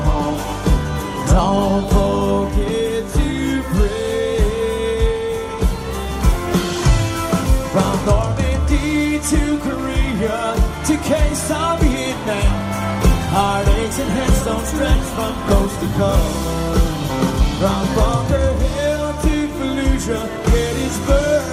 home. Don't forget to pray. From Normandy to Korea to Khe Sanh Vietnam, heartaches and heads don't stretch from coast to coast. From Bunker Hill to Fallujah, Gettysburg